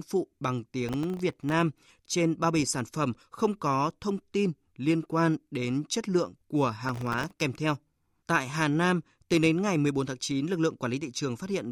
phụ bằng tiếng Việt Nam. Trên bao bì sản phẩm không có thông tin liên quan đến chất lượng của hàng hóa kèm theo. Tại Hà Nam, Tính đến ngày 14 tháng 9, lực lượng quản lý thị trường phát hiện